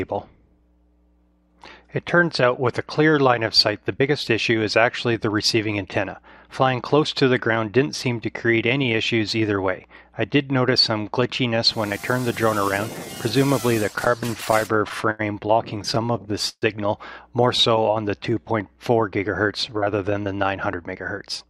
table. It turns out with a clear line of sight, the biggest issue is actually the receiving antenna. Flying close to the ground didn't seem to create any issues either way. I did notice some glitchiness when I turned the drone around, presumably the carbon fiber frame blocking some of the signal, more so on the 2.4 GHz rather than the 900 MHz.